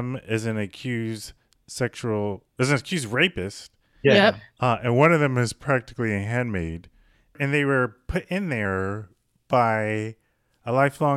them is an accused sexual, as an accused rapist. Yeah. Yep. Uh, and one of them is practically a handmaid. And they were put in there by a lifelong